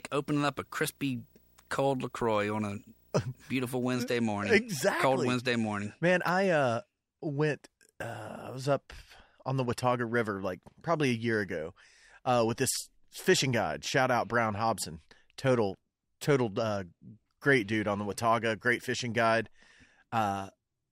opening up a crispy cold Lacroix on a beautiful Wednesday morning. exactly, cold Wednesday morning. Man, I uh went. Uh, I was up on the Watauga River like probably a year ago uh, with this fishing guide. Shout out Brown Hobson, total, total uh, great dude on the Watauga, great fishing guide. Uh,